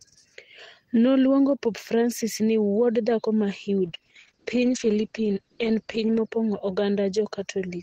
Noluongo Pop Francis ni "wuod dhako ma hude" (piny Filipin en piny mopong'o oganda Jo Katolik).